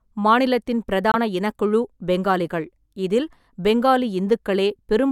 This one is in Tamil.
மாநிலத்தின் பிரதான இனக்குழு பெங்காலிகள், இதில் பெங்காலி இந்துக்களே